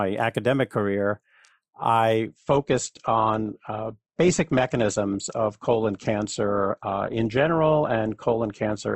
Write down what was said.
my academic career, I focused on uh, basic mechanisms of colon cancer uh, in general and colon cancer